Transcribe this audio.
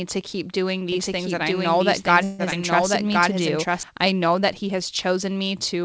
to keep doing these things that I know that God has entrusted me to do. I know that He has chosen me to